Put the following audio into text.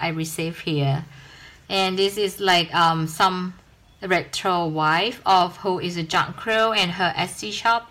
I received here. And this is like um, some retro wife of who is a junk crew and her Etsy shop.